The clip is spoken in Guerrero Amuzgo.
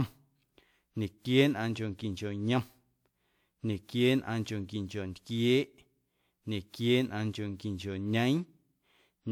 ñequieenꞌaaⁿnchonquincho yom, ñequieenꞌaaⁿnchonquincho ntquieeꞌ, ñequieenꞌaaⁿnchonquincho ñeeⁿ,